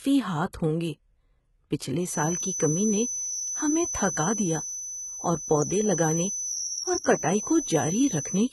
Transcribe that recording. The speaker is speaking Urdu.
ہاتھ ہوں گے۔ پچھلے سال کی کمی نے ہمیں تھکا دیا اور پودے لگانے اور کٹائی کو جاری رکھنے